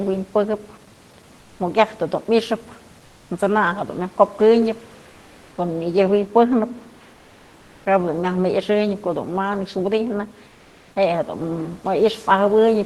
wi'inpëkëp, jukyajtë dun myxëp, t'sëna jedun myaj kopkënyëp në ko'o myëdëj winpëjnëp kap jedun myaj më i'ixënyëp kodun ma nëkx widijnë je'e jedun jayx ajëwënyëp